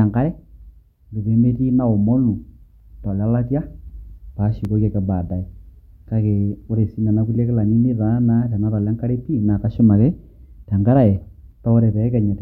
enkare. Ore pemetii naomonu to olelatia, pashukoki ake badae. Kake ore si nena kulie kilani neitu na etaa atala enkare, na kashum ake tenkarae, pa ore pekenyu